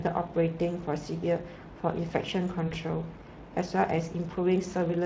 operating procedures for infection control as well as improving surveillance